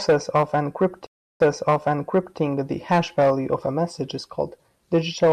of encrypting the hash value of a message is called digital